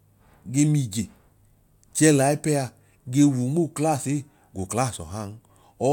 ge miije chẹ laipẹ a ge wu nmuuclass ei gu class ohaan or